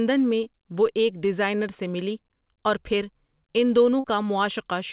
London میں وہ ایک ڈیزائینر سے ملی اور پھر ان دونوں کا معاشقہ